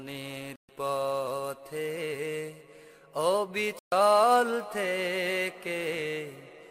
ইমানের পথে অবিচল থেকে